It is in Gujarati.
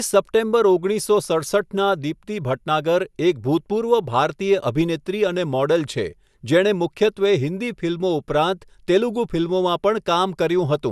સપ્ટેમ્બર ઓગણીસસો સડસઠનાં દીપ્તિ ભટનાગર એક ભૂતપૂર્વ ભારતીય અભિનેત્રી અને મોડલ છે, જેણે મુખ્યત્વે હિન્દી ફિલ્મો ઉપરાંત તેલુગુ ફિલ્મોમાં પણ કામ કર્યું હતું.